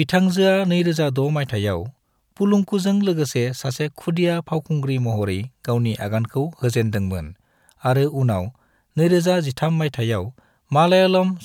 बिथांजोआ 2006 मायथाइयाव 'पलुंकु' जों लोगोसे सासे खुदिया फावखुंग्रि महरै गावनि आगानखौ होजेनदों मोन आरो उनाव 2013 मायथाइयाव मलयालम